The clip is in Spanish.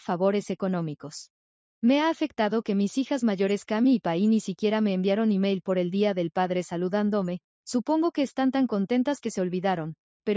favores económicos. Me ha afectado que mis hijas mayores Cami y Pai ni siquiera me enviaron email por el Día del Padre saludándome, supongo que están tan contentas que se olvidaron, pero